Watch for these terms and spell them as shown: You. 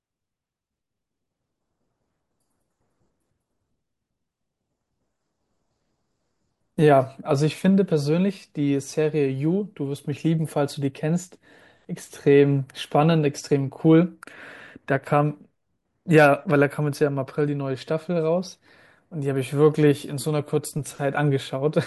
Ja, also ich finde persönlich die Serie You, du wirst mich lieben, falls du die kennst, extrem spannend, extrem cool. Da kam Ja, weil da kam jetzt ja im April die neue Staffel raus und die habe ich wirklich in so einer kurzen Zeit angeschaut.